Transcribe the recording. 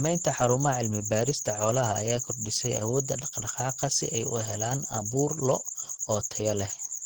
Samaynta xarumaha cilmi-baarista xoolaha ayaa kordhisay awoodda dhaq-dhaqaaqa si ay u helaan abuur lo' oo tayo leh.